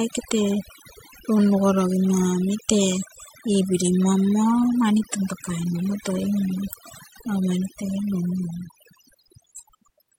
aike tee runrugorogimo omi tee ipiri mommo mani tontokainummo toi mau mani tege nunnum